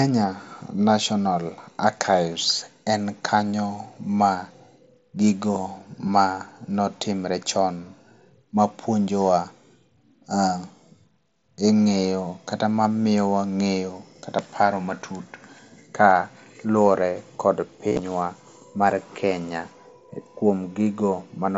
Kenya National Archives en kanyo ma gigo manotimre chon mapuonjowa ah e ng'eyo kata ma miyo wang'eyo kata paro matut kaluwore kod pinywa mar Kenya kuom gigo mane